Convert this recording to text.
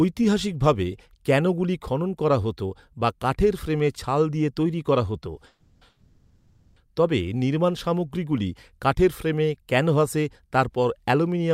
ঐতিহাসিকভাবে, ক্যানোগুলি খনন করা হত বা কাঠের ফ্রেমে ছাল দিয়ে তৈরি করা হত, তবে নির্মাণ সামগ্রীগুলি, কাঠের ফ্রেমে ক্যানভাসে, তারপর অ্যালুমিনিয়ামে